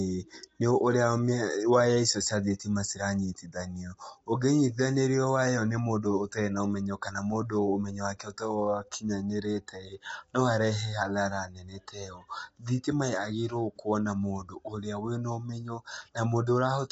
ĩ, nĩ ũrĩa waya icio cia thitima ciranyitithanio. Ũngĩnyitithanĩrio waya ĩyo nĩ mũndũ ũtarĩ na ũmenyo kana mũndũ ũmenyo wake ũtarĩ ũrakinyanĩrĩte-ĩ, no harehe hathara nene ta ĩyo. Thitima yagĩrĩirwo gũkorwo na mũndũ ũrĩa wĩna ũmenyo na mũndũ ũrahota